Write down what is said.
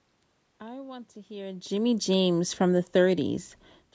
I want to hear Jimmy James from the thirties,